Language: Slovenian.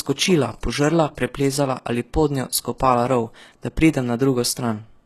preskočila, požrla, preplezala ali podnjo skopala rov, da pridem na drugo stran?